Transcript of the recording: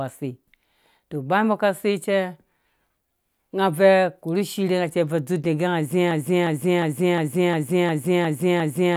ba sei tɔ baya mbɔ ka sei ce nga bvuidzur korhu shirhi nga cɛ buiui dzur udi gɛ nga zĩã